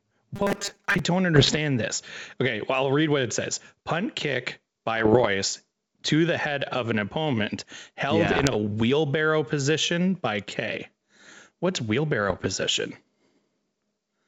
what? I don't understand this. Okay, well, I'll read what it says. Punt kick by Royce to the head of an opponent held yeah. in a wheelbarrow position by K. What's wheelbarrow position?